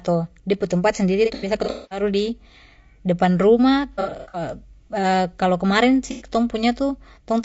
ato de pu tempat sendiri tu biasa kitong taruh di depan rumah kalo-kalo kalo kemarin sih kitong punya tu kitong